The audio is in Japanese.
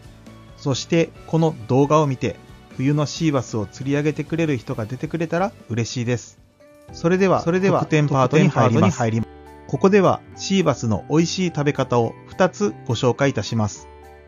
そしてこの動画を見て冬のシーバスを釣り上げてくれる人が出てくれたら嬉しいです。それでは特典パートに入ります。ここではシーバスの美味しい食べ方を2つご紹介いたします。